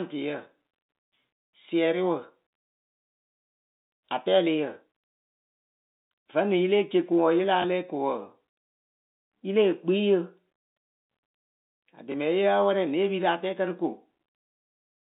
tɨmaŋtɩyǝ, siɛrɩwǝ atɛɛlɩyǝ. vǝ́nɨŋ yɨ le ce koŋwǝ yɨ la lɛɛ ko wǝǝ, yɨ leh kpii yɨ. Ademɛye yáa wɛrɛ ne epiiyǝ rɨ atɛɛkǝ rɨ ko